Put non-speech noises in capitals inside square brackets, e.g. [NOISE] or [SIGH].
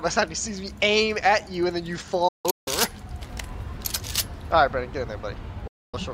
by side. He sees me aim at you and then you fall over. [LAUGHS] All right, Brennan, get in there, buddy. We'll shortly